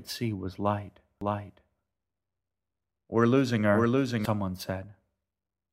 see was light. We're losing her, someone said.